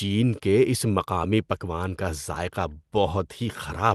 چین کے اس مقامی پکوان کا ذائقہ بہت ہی خراب